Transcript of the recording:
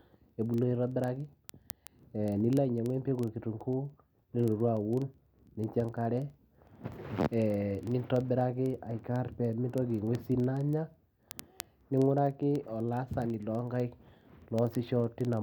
ebulu aitobiraki ee nilo ainyiang'u empeku e kitunguu nilotu aun nincho enkare nintobiraki aikarr peemitoki ing'uesin aanya ning'uraki olaasani loonkaik loosisho tina